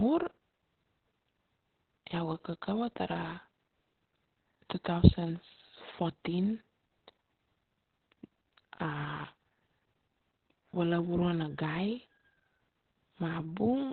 iau ga kakava tara two thousand fourteen, a valavurua na gai ma bung,